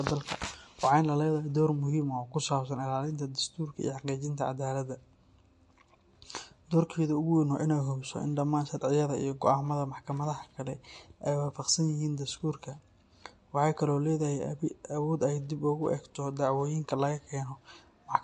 dalka, waxayna leedahay door muhiim ah oo ku saabsan ilaalinta dastuurka iyo xaqiijinta cadaaladda. Dorkeeda ugu weyn waa inay hubiso in dhammaan sharciyada iyo go’aamada maxkamadaha kale ay waafaqsan yihiin dastuurka. Waxay kaloo leedahay awood ay dib ugu eegto dacwooyinka laga keeno